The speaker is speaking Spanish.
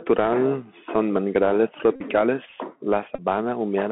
natural son manglares tropicales, la sabana húmeda